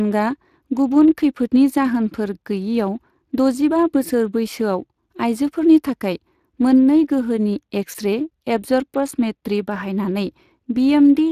अनगा गुबुन खैफोदनि जाहोनफोर गैयैआव, दजिबा बोसोर बैसोआव आइजोफोरनि थाखाय मोननै गोहोनि एक्स रे एबजर्पशमेट्रि बाहायनानै बीएमडी